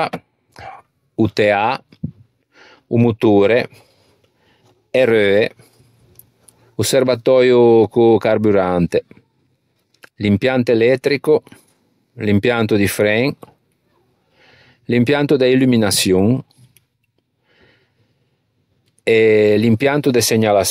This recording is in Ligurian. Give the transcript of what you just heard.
o teâ, o motore, e reue, o serbatòio co-o carburante, l'impianto elettrico, l'impianto di fren, l'impianto de illuminaçion e l'impianto de segnalaçion.